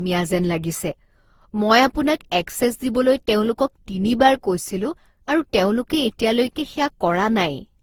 যেন লাগিছে। মই আপোনাক এক্সেছ দিবলৈ তেওঁলোকক তিনিবাৰ কৈছিলোঁ আৰু তেওঁলোকে এতিয়ালৈকে সেয়া কৰা নাই।